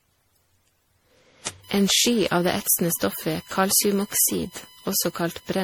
En sky av det etsende stoffet kalsiumoksid, også kalt